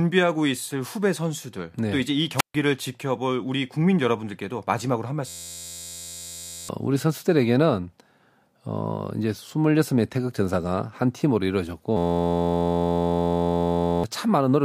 준비하고 있을 후배 선수들 네. 또 이제 이 경기를 지켜볼 우리 국민 여러분들께도 마지막으로 한 말씀 우리 선수들에게는 어, 이제 26명의 태극 전사가 한 팀으로 이루어졌고 참 많은